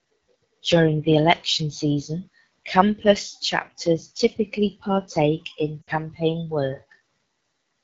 During the election season, campus chapters typically partake in campaign work.